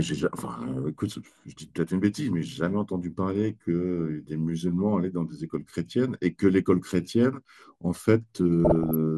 j'ai, ja- enfin, euh, écoute, je dis peut-être une bêtise, mais j'ai jamais entendu parler que des musulmans allaient dans des écoles chrétiennes et que l'école chrétienne, en fait, euh,